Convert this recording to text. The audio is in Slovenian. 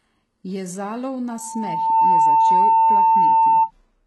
Jezalov nasmeh je začel plahneti.